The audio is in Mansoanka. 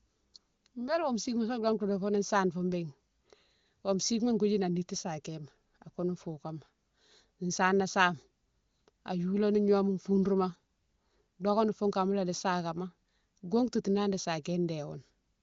bélé wonfu sigama fé dongtouma difoune sane foune béne, wonfou siguema goudjite a niti sakéma a kounou foukama, sana same a youlani gnoma fondrouma dokéni foune kane mola di sagama, gontounani di sakéne déghone,